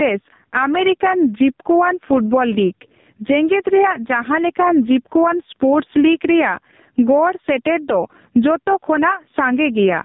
American ᱡᱤᱯᱠᱟᱹᱣᱟᱱ football league, ᱡᱮᱜᱮᱫ ᱨᱮᱭᱟᱜ ᱡᱟᱦᱟᱸ ᱞᱮᱠᱟᱱ ᱡᱤᱯᱠᱟᱹᱣᱟᱱ ᱥᱯᱳᱨᱴᱥ ᱞᱤᱜᱽ ᱨᱮᱭᱟᱜ ᱜᱚᱲ ᱥᱮᱴᱮᱨ ᱫᱚ ᱡᱚᱛᱚ ᱠᱷᱚᱱᱟᱜ ᱥᱟᱸᱜᱮ ᱜᱮᱭᱟ ᱾